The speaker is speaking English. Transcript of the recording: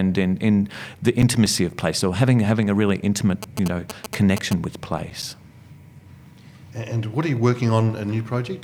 in, in the intimacy of place, or having having a really intimate, you know, connection with place. And what are you working on? A new project?